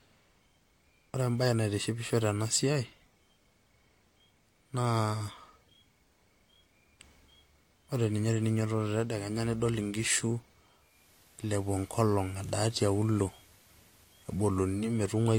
Ore ebae naitishipisho tenasiai, naa ore ninye teninyototo tedekenya nidol inkishu, ilepu enkolong edaa tialuo, neboluni metung'uai